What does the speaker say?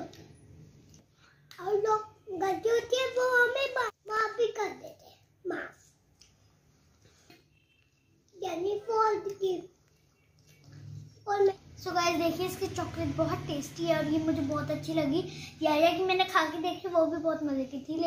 होते और जो गलती होती है वो हमें माफ भी कर देते हैं माफ यानी फॉल्ट की और मैं सो so गाइस देखिए इसकी चॉकलेट बहुत टेस्टी है और ये मुझे बहुत अच्छी लगी याया की मैंने खा के देखी वो भी बहुत मज़े की थी